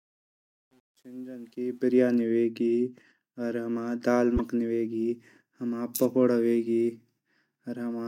छन जनकि विरयानी वेगे दाल मखनी वेगे हमर पक्वडा वेगे हमरू